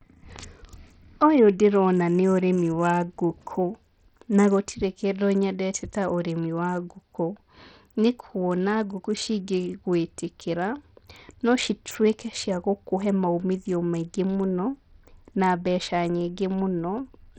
Ũyũ ndĩrona nĩ ũrĩmi wa ngũkũ, na gũtire kĩndũ nyendete ta ũrĩmi wa ngũkũ, nĩ kuona ngũkũ cingĩgwitĩkĩra no cituĩke cia gũkũhe maumithio maingĩ mũno, na mbeca nyingĩ mũno,